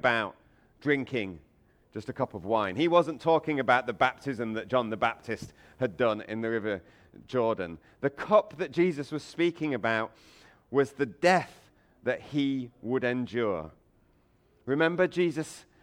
about drinking just a cup of wine. He wasn't talking about the baptism that John the Baptist had done in the River Jordan. The cup that Jesus was speaking about was the death that he would endure. Remember Jesus